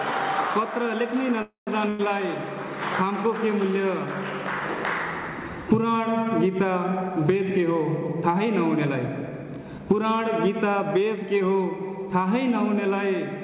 पत्र लेख्नै नजान्नेलाई कामको के मूल्य पुराण गीता वेद के हो थाहै नहुनेलाई पुराण गीता वेद के हो थाहै नहुनेलाई